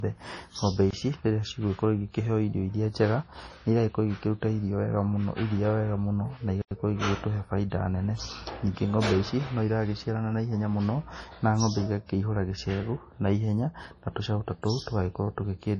Ng'ombe ici rĩrĩa cigũgĩkorwo igĩkĩheo irio iria njega nĩ iragĩkorwo igĩkĩruta iria wega mũno na igagĩkorwo igĩtũhe bainda nene. Nĩngĩ ng'ombe ici no iragĩciarana na ihenya mũno, na ng'ombe igakĩihũra gĩcegũ na ihenya na tũcaũ ta tũtũ tũgagĩkorwo tũkĩendio